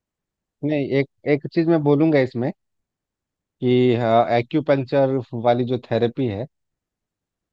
नहीं एक एक चीज मैं बोलूंगा इसमें कि हाँ एक्यूपंक्चर वाली जो थेरेपी है